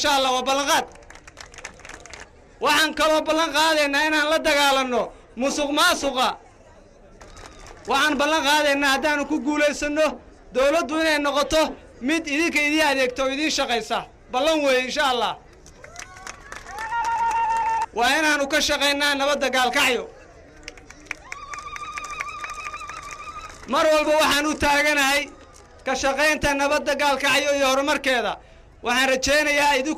allah waa ballanqaad waxaan kaloo ballan qaadaynaa inaan la dagaalanno musuq maasuqa waxaan ballan qaadaynaa haddaanu ku guulaysanno dowladdu inay noqoto mid idinka idii adeegta oo idiin shaqaysa ballan weeye insha allah waa inaanu ka shaqaynaa nabadda gaalkacyo mar walba waxaan u taaganahay ka shaqaynta nabadda gaalkacyo iyo horumarkeeda waxaan rajaynayaa idinkuna